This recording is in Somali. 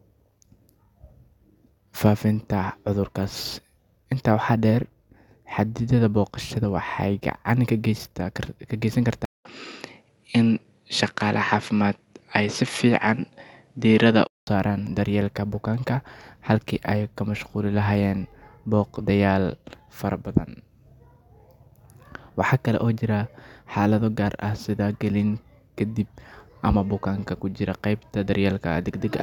faafinta cudurkaas. Intaa waxaa dheer, xaddidaadda booqashada waxay gacan ka geysan kartaa in shaqaalaha caafimaadku ay si fiican diiradda u saaraan daryeelka bukaanada, halkii ay ku mashquuli lahaayeen booqdayaal badan. Waxaa jira xaalado gaar ah, sida bukaanada ku jira qeybta daryeelka degdegga